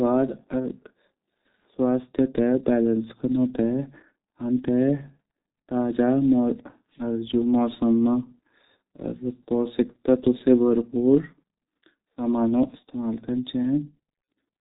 स्वाद और स्वास्थ्य थै बैलैस कनू तै हमतै ताजा मौसम मा पौष्टिक तत्व से भरपूर सामानो इस्तेमाल कन चैंद